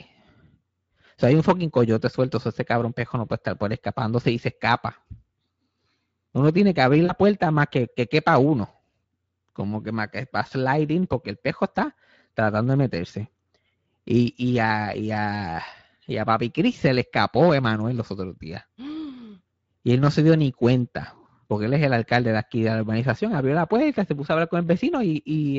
hay un fucking coyote suelto, ese cabrón pejo no puede estar por escapándose y se escapa. Uno tiene que abrir puerta más que, quepa uno. Como que más que va sliding porque el pejo está tratando de meterse. Y, y, a, y, a, Papi Cris se le escapó Emanuel los otros días. Y él no se dio ni cuenta, porque él es el alcalde de aquí de la urbanización. Abrió la puerta, se puso a hablar con el vecino y,